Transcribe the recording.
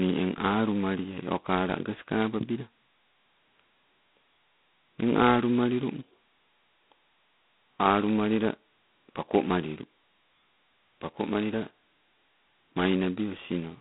nii eng alumalia, o kala aga skababila. Eng alumallilung, alumalila pakomalilu. Pakomalila mainabi osino.